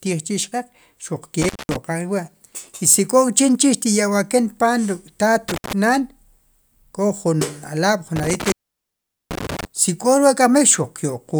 chi' ksaqrik, xuq kee kyo'qan wa' si k'o chinchi' xti'yawaken, paan ruk'taat naan, k'o jun alaab' si k'o wa' rk'amajb'ik, ruq xtyo'quul